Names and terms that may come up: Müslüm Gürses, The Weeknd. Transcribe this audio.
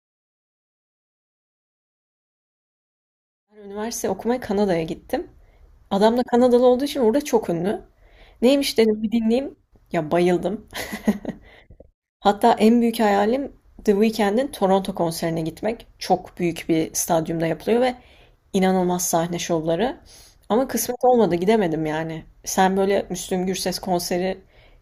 Ben dinlemeyeyim, sevmem demiştim. Sonra, eee, ben üniversite okumaya Kanada'ya gittim. Adam da Kanadalı olduğu için orada çok ünlü. Neymiş dedim bir dinleyeyim. Ya bayıldım. Hatta en büyük hayalim The Weeknd'in Toronto konserine gitmek. Çok büyük bir stadyumda yapılıyor ve inanılmaz sahne şovları. Ama kısmet olmadı, gidemedim yani. Sen böyle Müslüm Gürses konseri